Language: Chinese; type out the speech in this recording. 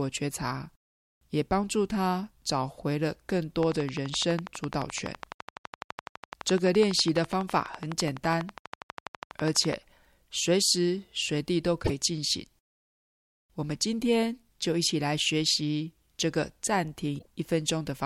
我觉察，也帮助他找回了更多的人生主导权。这个练习的方法很简单，而且随时随地都可以进行。我们今天就一起来学习这个暂停一分钟的方